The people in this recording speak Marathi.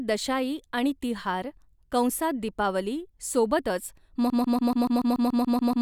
दशाई आणि तिहार कंसात दीपावली सोबतच